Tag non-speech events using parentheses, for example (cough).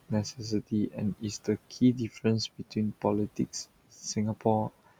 (noise) necessity and is the key difference between politics in Singapore